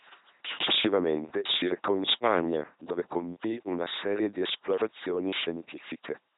Successivamente si recò in Spagna, dove compì una serie di esplorazioni scientifiche.